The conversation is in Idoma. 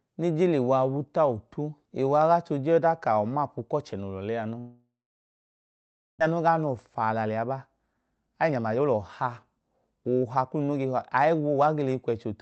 ne lẹ ewo a wuta out, ewo a i gaa chẹẹ ooje ọdanka a wẹ ọmapu ku achẹ noo lẹ ọlẹ a nẹ o gaa nu uwọ faala lẹ a ba. A lẹ inyama ya, o lẹ uwọ ha, ooha kunu i, aewo e ge lẹ eyi kwẹchẹ out